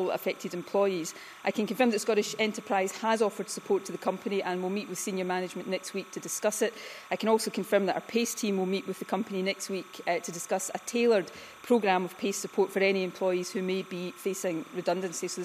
affected employees. I can confirm that Scottish Enterprise has offered support to the company and will meet with senior management next week to discuss it. I can also confirm that our PACE team will meet with the company next week uh, to discuss a tailored programme of PACE support for any employees who may be facing redundancy. So the